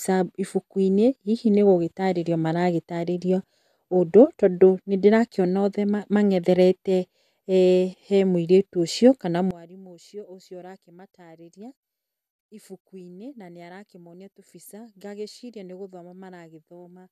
ibuku -inĩ hihi nĩgũtarĩrio maragĩtarĩrio ũndũ tondũ, nĩndĩrakĩona othe mang'etherete hee mũirĩtu ũcio na mwarimũ ũcio arakĩmatarĩria ibuku -inĩ nanĩarakĩmonia tũbica ngagĩciria nĩgũthoma maragĩthoma